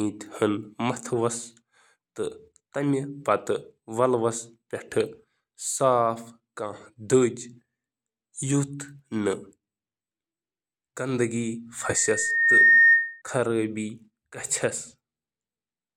Covering کْریو تبدیل۔